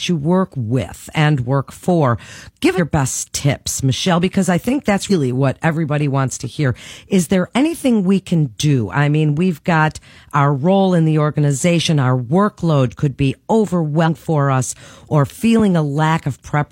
you work with and work for. Give your best tips, Michelle, because I think that's really what everybody wants to hear. Is there anything we can do? I mean, we've got our role in the organization, our workload could be overwhelming for us, or feeling a lack of